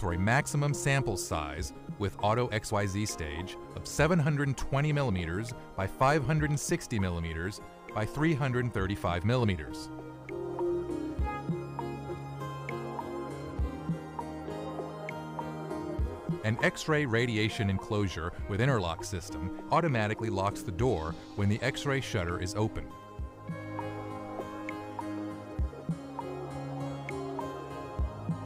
for a maximum sample size with auto XYZ stage of 720 millimeters by 560 millimeters by 335 millimeters. An X-ray radiation enclosure with interlock system automatically locks the door when the X-ray shutter is open.